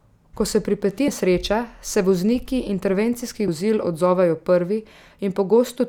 Ko se pripeti nesreča, se vozniki intervencijskih vozil odzovejo prvi in pogosto